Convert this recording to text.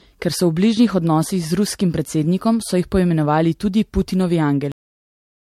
Ker so v bližnjih odnosih z ruskim predsednikom, so jih poimenovali tudi Putinovi angeli.